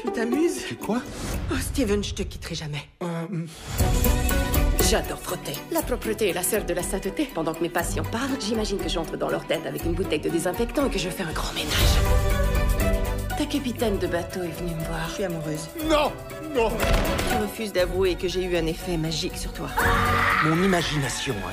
suis ta muse. quoi Oh, Steven, je te quitterai jamais. Euh, j'adore frotter. La propreté est la sœur de la sainteté. Pendant que mes patients parlent, j'imagine que j'entre dans leur tête avec une bouteille de désinfectant et que je fais un grand ménage. Ta capitaine de bateau est venue me voir. Je suis amoureuse. Non Non Tu refuses d'avouer que j'ai eu un effet magique sur toi. Mon imagination a